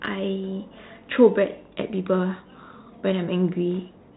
I throw bread at people when I'm angry